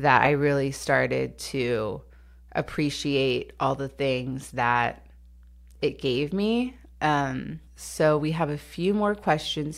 that I really started to appreciate all the things that it gave me. Um, so we have a few more questions